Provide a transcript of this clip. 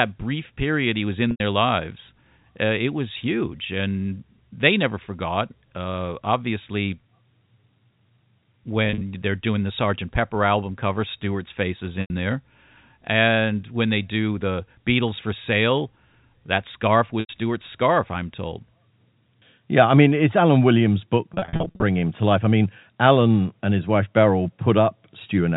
that brief period he was in their lives, uh, it was huge. And they never forgot. Uh, obviously, when they're doing the Sgt. Pepper album cover, Stuart's face is in there. And when they do the Beatles for Sale, that scarf was Stuart's scarf, I'm told. Yeah, I mean, it's Alan Williams' book that helped bring him to life. I mean, Alan and his wife Beryl put up Stu and